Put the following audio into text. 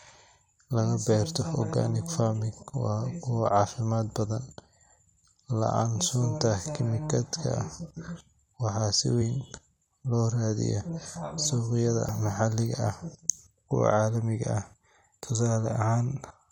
laga beerto organic farming waa kuwo caafimaad badan, la'aan sunta kiimikaadka, waxaana si weyn loo raadiyaa suuqyada maxalliga iyo kuwa caalamiga ah. Tusaale ahaan,